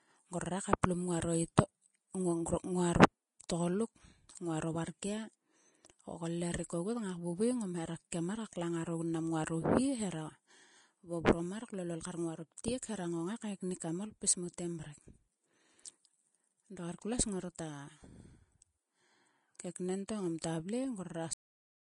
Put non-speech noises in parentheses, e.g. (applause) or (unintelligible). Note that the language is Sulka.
Ngrore ka plum (unintelligible) nguaro tgoluk. Nguaro varkia. gollerik rik ogut ngak vuvui ngom hera kokem mar ka klangar ogun mnam nguaro vie. Hera vovrom mar klolol kar nguaro ptiek hera ngongai kaeknik kam pis mote mrek. Dok kar klues ngor tua keknen he. Ngom kta vle ngoma